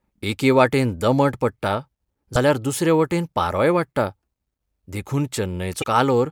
एके वाटेन दमट पडटा जाल्यार दुसरे वटेन पारोय वाडटा, देखून चेन्नयचो कालोर